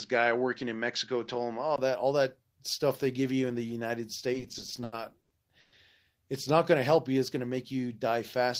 guy working in Mexico told him, "Oh, that all that stuff they give you in the United States, it's not." It's not going to help you. It's going to make you die faster.